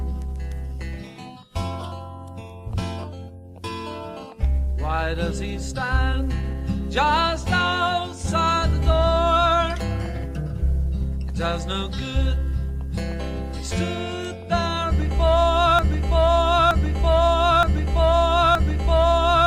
Why does he stand just outside the door? It does no good. He stood there before.